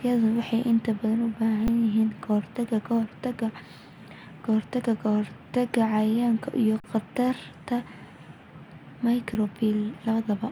wuxuu inta badan u baahan yahay ka-hortag ka-hortagga cayayaanka iyo khatarta microbial labadaba.